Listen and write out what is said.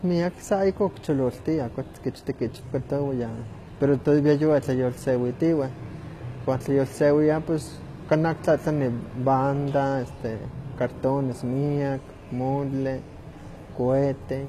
miak sa ihkon kichololtiah, kuatzkichteki ichpokata wan ya, pero todavía yuwih tlayolsewitiwih, wan tlayolsewia, kanah kitlahtlani banda, este cartones miak, mole, cuete,